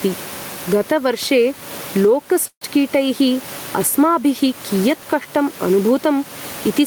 गतवर्षे लोकस्ट् कीटैः अस्माभिः कियत् कष्टम् अनुभूतम् इति